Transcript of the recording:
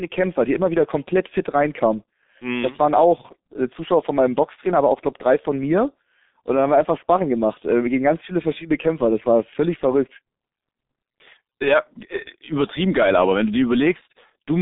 Kämpfer, die immer wieder komplett fit reinkamen. Mhm. Das waren auch äh, Zuschauer von meinem Boxtrainer, aber auch, glaube drei von mir. Und dann haben wir einfach Sparring gemacht äh, gegen ganz viele verschiedene Kämpfer. Das war völlig verrückt ja, äh, übertrieben geil, aber wenn du dir überlegst, du